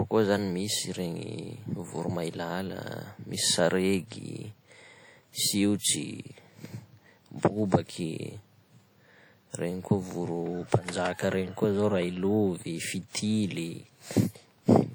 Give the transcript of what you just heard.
koa zany misy regny: voromailala a, misy saregy, siotsy, bobaky, regny koa voro mpanjaka regny koa zao railovy, fitily.